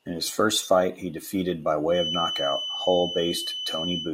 In his first fight he defeated by way of knockout, Hull-based Tony